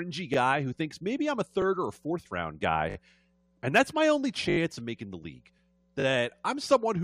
guy who thinks maybe I'm a third or a fourth round guy, and that's my only chance of making the league. That I'm someone who